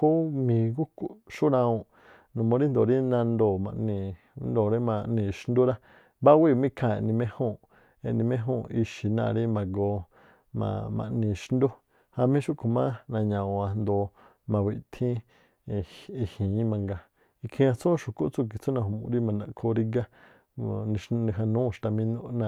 ú migúkúꞌ xúrawuu̱nꞌ, numuu ríndoo̱ rí nandoo̱ ma̱ꞌnii̱ índoo̱ rí ma̱ꞌnii̱ xndú rá, mbáwíi̱ má ikhaa̱ eꞌni méjúu̱nꞌ ixi̱ náa̱ rí ma̱goo ma̱a̱- ma̱ꞌnii̱- xndú jamí xúꞌkhu̱ má naña̱wu̱u̱n a̱jndo̱o mawiꞌhíín e̱ji̱ñí mangaa. Ikhiin atsúún xu̱kúꞌ tsúgi̱ꞌ tsú naju̱mu̱ꞌ rí mba̱ndaꞌkhoo ú rígá nijanúu̱ xtamínúꞌ